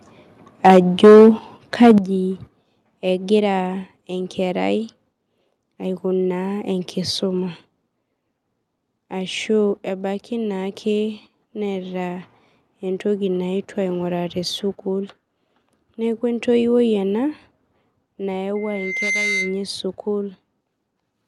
ajo kaji egira enkerai aikunaa enkisuma ashu ebaki naake neeta entoki naetuo ainguraa tesukul neaku entoiwoi ena nayawua enkerai enye sukul.